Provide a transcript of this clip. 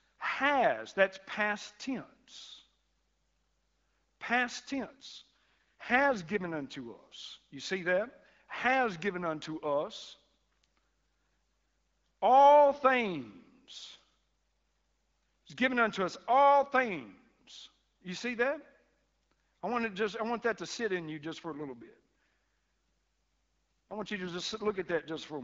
has, that's past tense. Past tense has given unto us. You see that? Has given unto us all things. He's given unto us all things. You see that? I want to just I want that to sit in you just for a little bit. I want you to just look at that just for a